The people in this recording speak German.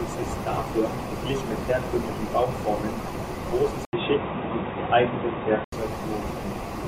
ist dafür, verglichen mit herkömmlichen Bauformen, großes Geschick und geeignetes Werkzeug